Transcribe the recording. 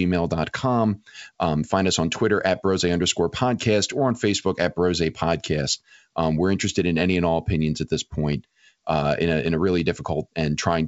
gmail.com. Um, find us on Twitter at brose underscore podcast or on Facebook at brose podcast. Um, we're interested in any and all opinions at this point. Uh, in, a, in a really difficult and trying